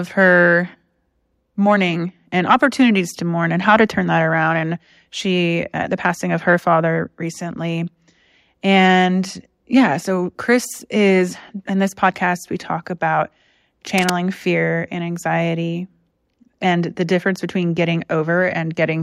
of her mourning and opportunities to mourn and how to turn that around. And she, uh, the passing of her father recently. And yeah. So, Kris is in this podcast, we talk about channeling fear and anxiety and the difference between getting over and getting